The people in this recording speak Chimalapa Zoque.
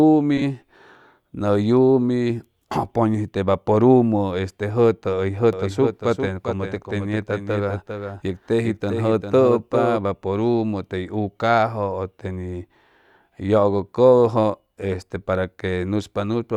yumi nʉ yumi pʉñuji te vapʉrumʉ este jʉtʉ hʉy jʉtʉhʉsucpa como tek ten nieta tʉgay y tejig tʉn jʉtʉpa vapʉrumʉ tey ucajʉ te ni yʉg'ʉcʉjʉ este para que nuchpa nucha